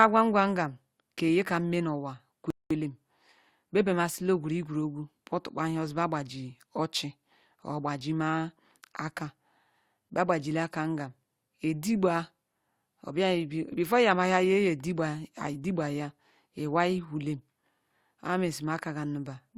ngwa gea ngam kege kam nme nu oeah kwelem bebasilam oguru-igworugwu otukpa ewu obu he gbaji ochi or gbaji- ma Akah igbajila Aka ngwam idigba befote ijo mahia ejo etigba edigbaya iwulem orhameh makaga-niba